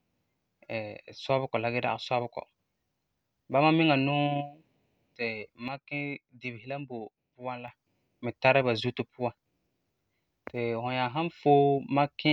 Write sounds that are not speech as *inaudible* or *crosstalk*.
*hesitation* sɔbegɔ la, gee dagena sɔbegɔ. Bama miŋa nuu ti manki-dibesi la n boi puan la me tara zuto puan, ti fu nyaa san foe mankiya,